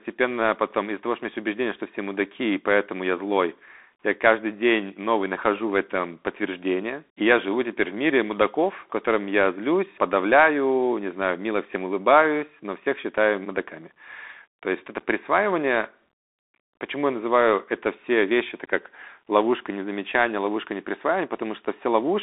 постепенно потом, из-за того, что у меня есть убеждение, что все мудаки, и поэтому я злой, я каждый день новый нахожу в этом подтверждение. И я живу теперь в мире мудаков, которым я злюсь, подавляю, не знаю, мило всем улыбаюсь, но всех считаю мудаками. То есть вот это присваивание, почему я называю это все вещи, это как ловушка незамечания, ловушка неприсваивания, потому что все ловушки,